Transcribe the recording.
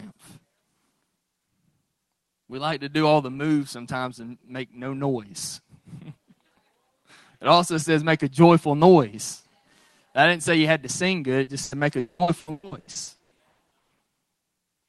triumph. We like to do all the moves sometimes and make no noise. it also says make a joyful noise. I didn't say you had to sing good, it just said make a joyful noise.